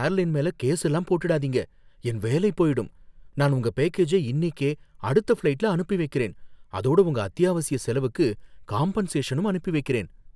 Airline மேல case எல்லாம் போட்டிடாதீங்க, என் வேலை போயிடும். நான் உங்க பேக்கேஜை இன்னிக்கே அடுத்த ஃபிளைட்ல அனுப்பி வைக்கறேன், அதோட உங்க அத்தியாவசிய செலவுக்கு காம்பன்சேஷனும் அனுப்பி வைக்கறேன்